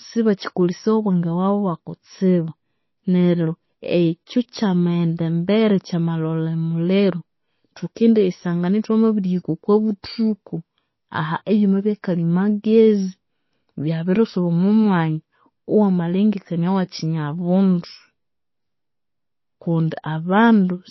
sibakyikolesaya obwenge bwabu bwakutsibu. Neryo ekyu kyamaghenda embere, kyamalholha emuliro, thukendiyisangana ithwamabirihika okwabuthuku ahebyuma ebyakalimagezi byabirisuba omomwanya owamalengekania awekyinyabundu kundi abandu